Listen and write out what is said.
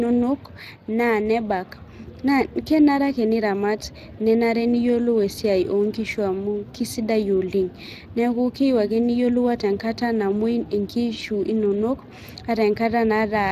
inonok naa nebak naa kenare ake niramat ninare niyiolou esiai onkishu amu kisidai oleng neeku keyieu ake niyiolou ata enkata namuoi inkishu inonok ata enkata naata